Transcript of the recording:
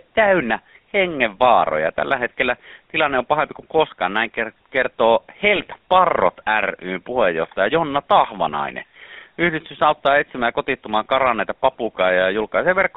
täynnä hengenvaaroja. Tällä hetkellä tilanne on pahempi kuin koskaan, näin kertoo Help Parrot ry puheenjohtaja Jonna Tahvanainen. Yhdistys auttaa etsimään kotittumaan karanneita papukaajia ja julkaisee